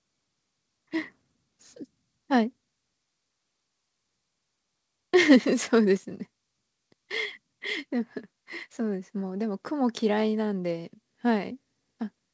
はい。そうですね。そうです。もう、でも雲嫌いなんで、はい。あ